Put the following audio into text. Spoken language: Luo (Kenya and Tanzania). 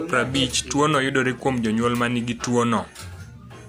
50%, tuwono yudore kuom jonyuol ma nigi tuwono.